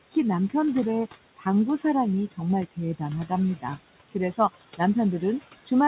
특히 남편들의 당구 사랑이 정말 대단하답니다. 그래서 남편들은